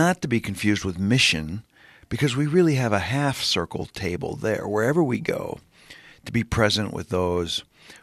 not to be confused with mission, because we really have a half circle table there wherever we go, to be present with those